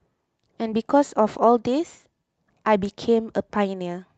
and because of all this I became a pioneer